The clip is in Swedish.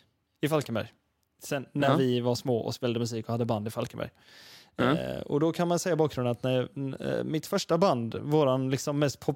i Falkenberg. Sen när mm. vi var små och spelade musik och hade band i Falkenberg. Mm. Eh, och då kan man säga bakgrunden att när, eh, mitt första band, vår liksom mest